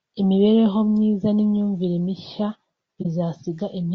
imibereho myiza n’imyumvire mishya bizasiga